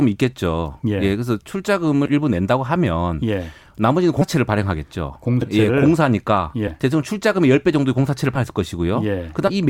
있겠죠. 예. 예. 그래서 출자금을 일부 낸다고 하면 예. 나머지는 공사채를 발행하겠죠. 공사채 예, 공사니까 예. 대충 출자금의 10배 정도의 공사채를 발행할 것이고요. 예. 그다음에 이